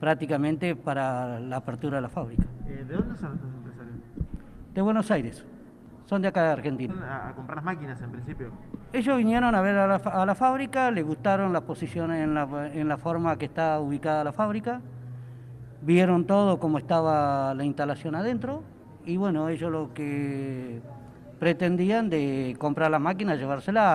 prácticamente para la apertura de la fábrica. Eh, ¿De dónde son estos empresarios? De Buenos Aires, son de acá de Argentina. a comprar las máquinas en principio? Ellos vinieron a ver a la, fábrica, les gustaron las posiciones en la, forma que está ubicada la fábrica, vieron todo cómo estaba la instalación adentro y bueno, ellos lo que pretendían de comprar la máquina, llevársela